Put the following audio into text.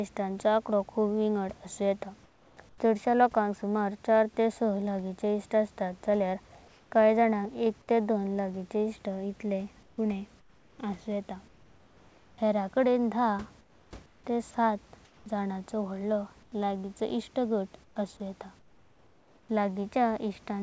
इष्टांचो अंकडो खूप विंगड असुन येता। चडाश लोकांक सुमार चार ते छे लगिनचे इष्ट असतात। कन्या जनांक एक दोन लगिनचे इष्ट इटले उणे असु येतात। हेरण कडेन सात ने दास जनांचो वढालो लगिनचो इष्ट गट असुन येता। लगिनच्या इष्टांचो